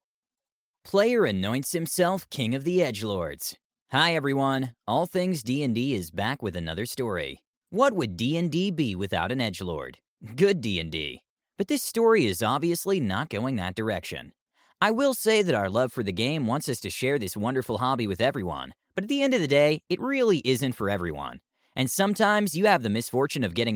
Player anoints himself king of the Edge Lords. Hi everyone, All Things D&D is back with another story. What would D&D be without an Edge Lord? Good D&D. But this story is obviously not going that direction. I will say that our love for the game wants us to share this wonderful hobby with everyone, but at the end of the day, it really isn't for everyone. And sometimes you have the misfortune of getting